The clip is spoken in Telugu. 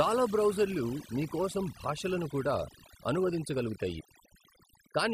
చాలా బ్రౌజర్లు మీ కోసం భాషలను కూడా అనువదించగలుగుతాయి, కానీ